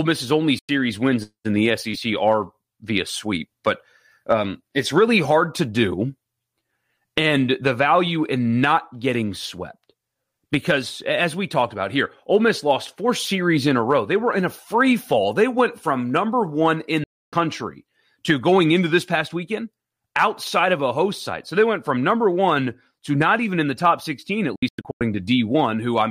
Miss's only series wins in the SEC are via sweep, but um, it's really hard to do. And the value in not getting swept because as we talked about here, Ole Miss lost four series in a row. They were in a free fall. They went from number one in country to going into this past weekend outside of a host site. So they went from number one to not even in the top 16, at least according to D1, who I'm,